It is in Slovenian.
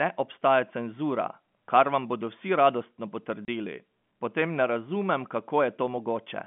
ne obstaja cenzura, kar vam bodo vsi radostno potrdili, potem ne razumem, kako je to mogoče?